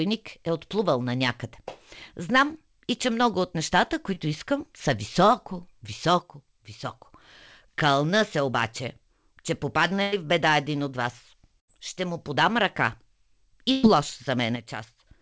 войник е отплувал на някъде. Знам и че много от нещата, които искам, са високо, високо, високо. Кълна се обаче, че попадна ли в беда един от вас, ще му подам ръка. И флош за мен е част –